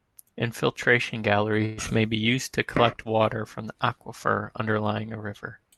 Infiltration galleries may be used to collect water from the aquifer underlying a river.